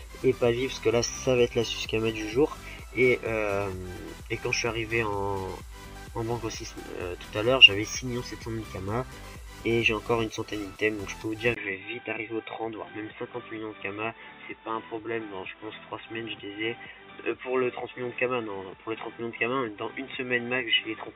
et pas vives, parce que là ça va être la suskama du jour. Euh, et, quand je suis arrivé en, en banque aussi euh, tout à l'heure, j'avais 6 700 000 kamas, et j'ai encore une centaine d'items donc je peux vous dire que je vais vite arriver aux 30 voire même 50 millions de kamas c'est pas un problème dans je pense 3 semaines je les ai euh, pour le 30 millions de camas, pour les 30 millions de dans une semaine max, j'ai les 30